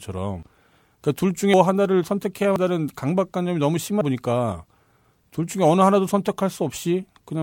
것처럼 그러니까 둘 중에 뭐 하나를 선택해야만 한다는 강박관념이 너무 심하다 보니까 둘 중에 어느 하나도 선택할 수 없이 그냥